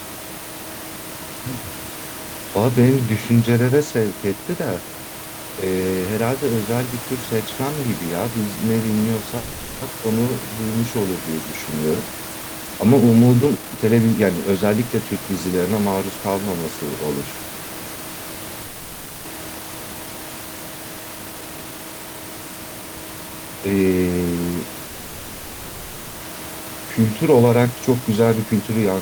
Hı hı. Valla beni düşüncelere sevk etti de Ee, herhalde özel bir tür seçmem gibi ya. Biz ne dinliyorsak onu duymuş olur diye düşünüyorum. Ama umudum televiz yani özellikle Türk dizilerine maruz kalmaması olur. Ee, kültür olarak çok güzel bir kültürü